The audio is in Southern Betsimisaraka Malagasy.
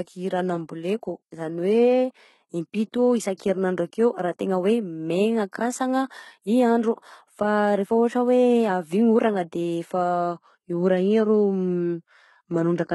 raha amboleko izany hoe, impito isakerinandro akeo ra tena oe megna kasagna ny andro fa ra ohatra oe avy iny ny orana de efa io orana iny arô manondraka